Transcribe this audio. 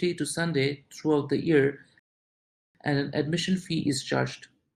Tuesday-Sunday throughout the year, and an admission fee is charged.